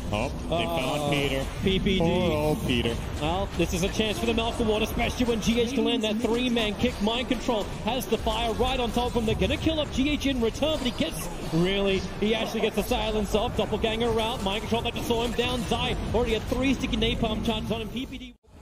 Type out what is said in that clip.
Oh, they uh, found Peter. PPD. Oh, Peter. Well, this is a chance for the Malcolm one, especially when GH can land that three-man kick. Mind Control has the fire right on top of him. They're going to kill up GH in return, but he gets, really, he actually gets the silence off. Doppelganger out. Mind Control They just slow him down. Zai already had three sticky napalm charges on him. PPD...